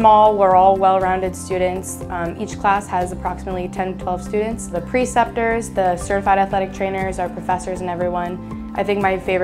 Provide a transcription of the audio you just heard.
small, we're all well-rounded students. Um, each class has approximately 10 12 students. The preceptors, the certified athletic trainers, our professors and everyone I think my favorite